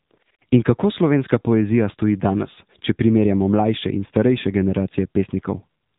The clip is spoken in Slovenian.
In kako slovenska poezija stoji danes, če primerjamo mlajše in starejše generacije pesnikov?